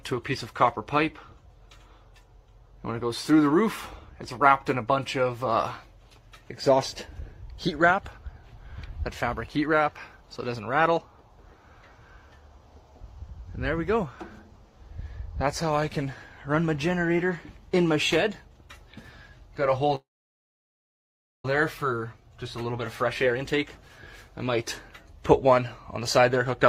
to a piece of copper pipe. And when it goes through the roof, it's wrapped in a bunch of uh, exhaust heat wrap, that fabric heat wrap, so it doesn't rattle. And there we go. That's how I can run my generator in my shed. Got a hole there for just a little bit of fresh air intake. I might put one on the side there hooked